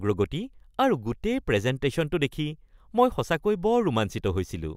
অগ্ৰগতি আৰু গোটেই প্ৰেজেনটেশ্যনটো দেখি মই সঁচাকৈ বৰ ৰোমাঞ্চিত হৈছিলোঁ।